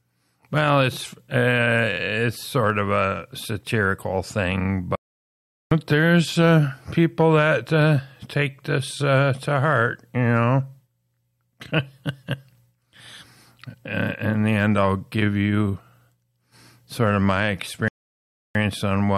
Well, it's, uh, it's sort of a satirical thing, but there's uh, people that uh, take this uh, to heart, you know. in the end, I'll give you sort of my experience on